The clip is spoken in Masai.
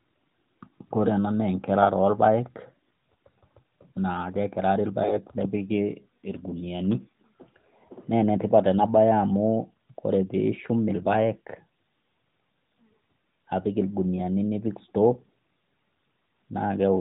Kore ena naa enkerare olpaek, naake ekerari ilpaek nepiki ilguniani naa enetipat enabaye amu ore peishum ilpaek, apik ilguniani nipik store naake